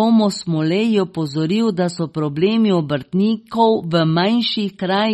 Tomo Smolej je opozoril, da so problemi obrtnikov v manjših krajih